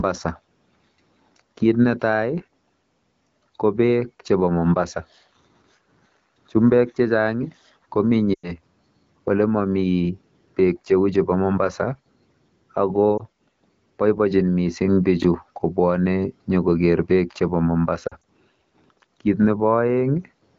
Mombasa. Kit ne tai ko peek chepo Mombasa. Chumbek che chang' ko menye ole mami peek cheu chepo Mombasa ako poipochin missing' pichu kopwane nyu kokere peek chepo Mombasa. Kiit nepo aeng'